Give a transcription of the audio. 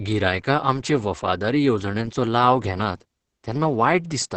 गिरायकां आमचे वफादारी येवजण्यांचो लाव घेनात तेन्ना वायट दिसता.